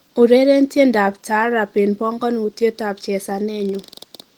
ureren tiendab taarab en bongonutietab chezanenyun